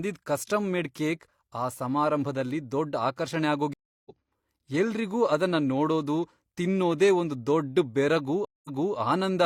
ತಂದಿದ್ custom made cake ಆ ಸಮಾರಂಭದಲ್ಲಿ ದೊಡ್ಡ್ ಆಕರ್ಷಣೆ ಆಗೋಗಿತ್ತು. ಎಲ್ರಿಗೂ ಅದನ್ನ ನೋಡೋದು, ತಿನ್ನೋದೇ ಒಂದ್ ದೊಡ್ಡ್ ಬೆರಗು, ಆನಂದ.